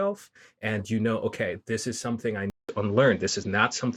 yourself and you know okay this is something i need to unlearn this is not something